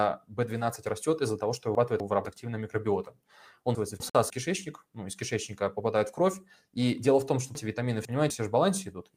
B12 растет из-за того, что его вырабатывает активная микробиота. Он всасывается в кишечник, ну, из кишечника попадает в кровь. И дело в том, что, понимаете, витамины все же в балансе идут.